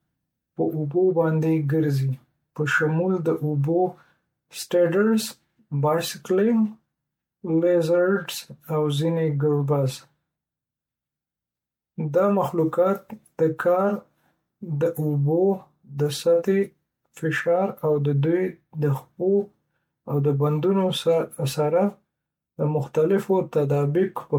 په اوبو باندې ګرځي، په شمول د اوبو سټریډرز، باسیلیسک لیزارډز، او ځینې ګریبز. دا مخلوقات دا کار د اوبو د سطحې فشار او د دوی د پښو او بدنونو سره د مختلفو تطابق په